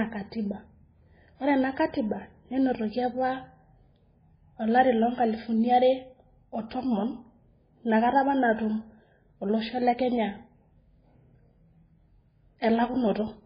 Katiba. Ore ena katiba nenotoki apa olari loo nkalifuni are oo tomon. Inakata apa natum olosho le Kenya elakunoto.